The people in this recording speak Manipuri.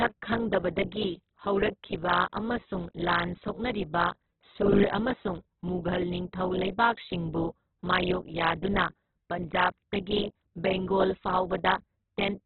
ꯈꯪꯗꯕꯗꯒꯤ ꯍꯧꯔꯛꯈꯤꯕ ꯑꯃꯁꯨꯡ ꯂꯥꯟ ꯁꯣꯛꯅꯔꯤꯕ ꯁꯨꯔ ꯑꯃꯁꯨꯡ ꯃꯨꯘꯜ ꯅꯤꯡꯊꯧ ꯂꯩꯕꯥꯛꯁꯤꯡꯕꯨ ꯃꯥꯢꯌꯣꯛ ꯌꯥꯗꯨꯅ ꯄꯟꯖꯥꯕꯇꯒꯤ ꯕꯦꯡꯒꯣꯜ ꯐꯥꯎꯕꯗ